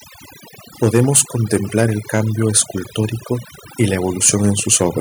Podemos contemplar el cambio escultórico y la evolución en sus